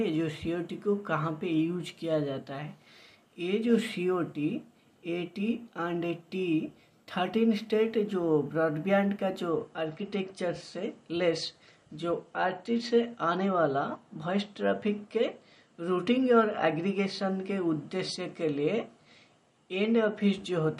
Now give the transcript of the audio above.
जो C O T को कहाँ पे यूज किया जाता है ये जो C O T A T and A T thirteen state जो ब्रॉडबैंड का जो आर्किटेक्चर से लेस जो आर टी से आने वाला वॉइस ट्रैफिक के रूटिंग और एग्रीगेशन के उद्देश्य के लिए एंड ऑफिस जो होता